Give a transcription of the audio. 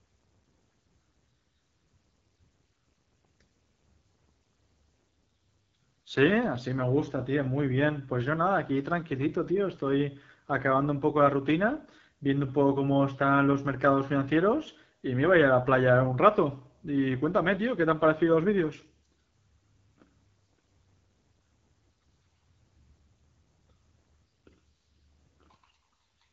Sí, así me gusta, tío. Muy bien. Pues yo nada, aquí tranquilito, tío. Estoy acabando un poco la rutina, viendo un poco cómo están los mercados financieros y me iba a ir a la playa un rato. Y cuéntame, tío, ¿qué te han parecido los vídeos?